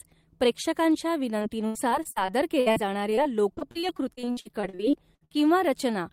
प्रेक्षकांच्या विनंतीनुसार सादर केल्या जाणाऱ्या लोकप्रिय कृतींची कडवी किंवा रचना